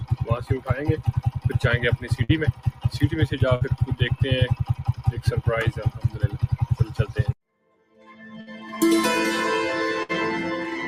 वहाँ से उठाएँगे फिर जाएँगे अपनी सिटी में सिटी में से जा कुछ देखते हैं एक सरप्राइज़ है